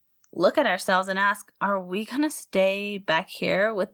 look at ourselves and ask are we going to stay back here with